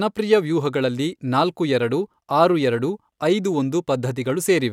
ಜನಪ್ರಿಯ ವ್ಯೂಹಗಳಲ್ಲಿ ನಾಲ್ಕು ಎರಡು, ಆರು ಎರಡು , ಐದು ಒಂದು ಪದ್ಧತಿಗಳು ಸೇರಿವೆ.